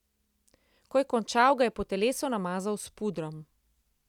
Ko je končal, ga je po telesu namazal s pudrom.